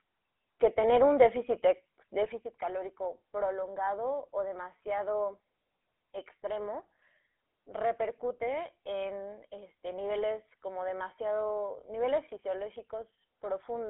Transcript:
que tener un déficit, déficit calórico prolongado o demasiado extremo repercute en este, niveles como demasiado, niveles fisiológicos profundos,